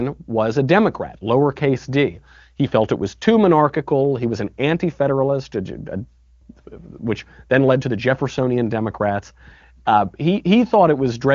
was a Democrat, lowercase d. He felt it was too monarchical. He was an anti federalist, a, a which then led to the Jeffersonian Democrats. Uh, he, he thought it was